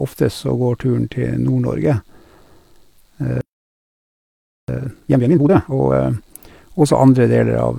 ofte så går turen til Nord-Norge, hjembyen min Bodø, og også andre deler av